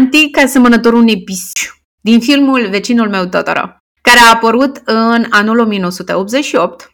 asemănător unei pisici din filmul Vecinul meu Totoro care a apărut în anul 1988,